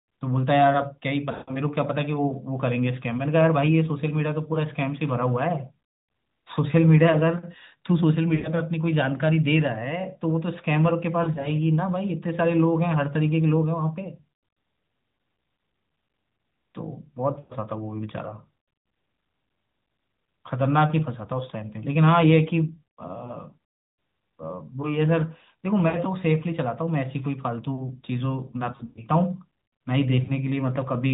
तो बोलता है यार अब क्या ही पता मेरे को क्या पता कि वो वो करेंगे स्कैम मैंने कहा यार भाई ये सोशल मीडिया तो पूरा स्कैम से ही भरा हुआ है सोशल मीडिया अगर तू सोशल मीडिया पे अपनी कोई जानकारी दे रहा है तो वो तो स्कैमर के पास जाएगी ना भाई इतने सारे लोग हैं हर तरीके के लोग हैं वहां पे तो बहुत फंसा था वो भी बेचारा खतरनाक ही फंसा था उस टाइम पे लेकिन हाँ ये है कि अ, अ, वो ये सर देखो मैं तो सेफली चलाता हूँ मैं ऐसी कोई फालतू चीज़ों ना तो देखता हूँ ना ही देखने के लिए मतलब कभी